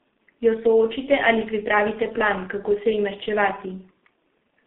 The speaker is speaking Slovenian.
Jo soočite ali pripravite plan, kako se ji maščevati?